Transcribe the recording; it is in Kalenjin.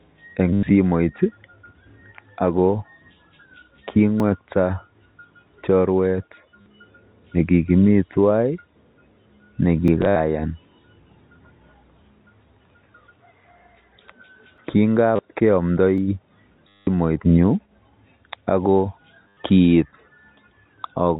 eng simet ako king'wekta choruetnyu nekikayan. Kingabkeomdoi simetnyu ako kiit